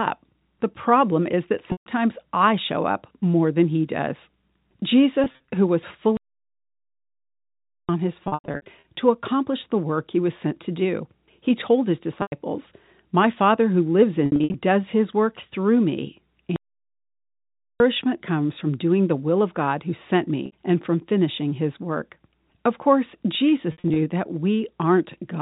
up. The problem is that sometimes I show up more than he does. Jesus, who was fully on his Father to accomplish the work he was sent to do. He told his disciples, My Father who lives in me does his work through me, nourishment comes from doing the will of God who sent me and from finishing his work. Of course, Jesus knew that we aren't